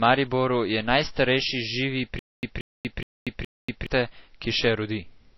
Mariboru je najstarejši živi trte, ki še rodi.